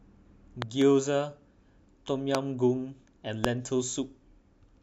Gyoza Tom Yam Goong and Lentil Soup